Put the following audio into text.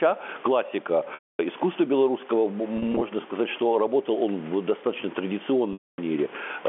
классика э, искусства белорусского. Можно сказать, что работал он в достаточно традиционной манере